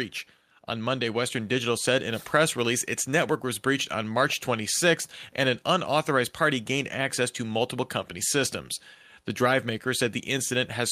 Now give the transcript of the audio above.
breach. On Monday, Western Digital said in a press release its network was breached on March 26th and an unauthorized party gained access to multiple company systems. The drive maker said the incident has